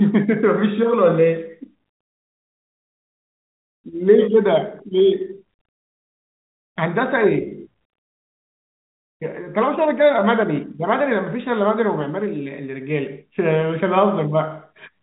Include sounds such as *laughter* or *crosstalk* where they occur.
*laughs* مفيش شغل ولا ايه؟ ليه كده؟ ليه؟ هندسه ايه؟ طالما شغلك كده يبقى مدني، ده مدني لما مفيش الا مدني ومعماري ال- الرجاله *laughs* مش هنهزر بقى